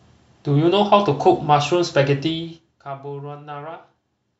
do you know how to cook Mushroom Spaghetti Carbonara